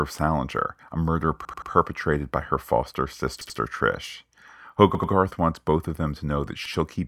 of Sallinger, a murder perpetrated by her foster sister Trish. Hogarth wants both of them to know that she'll keep